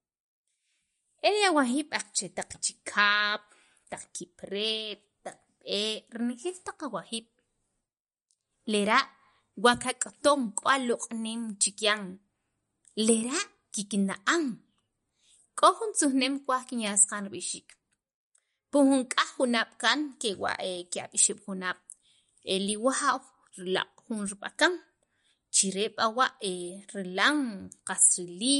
eli awajiib' aqachee' taq chikap, taq kipre't, taq b'ee' renejeel taq awajiib' lera' wa kak'uton k'o aloq'neem chikyan lera' kikna'an, k'o jun tzujneem kuwaj kinya' saqa'n rib'ixiik, pu jun nik'yaj junaab' kaan li wujaaw xirlaq' jun rib'akan chire' b'awa' rilan qas rilek